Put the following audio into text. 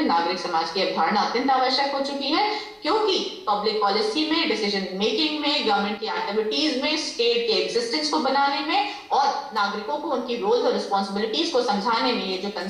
नागरिक समाज की अवधारणा अत्यंत आवश्यक हो चुकी है क्योंकि पब्लिक पॉलिसी में डिसीजन मेकिंग में गवर्नमेंट की एक्टिविटीज में स्टेट के एग्जिस्टेंस को बनाने में और नागरिकों को उनकी रोल्स और रिस्पॉन्सिबिलिटीज को समझाने में ये जो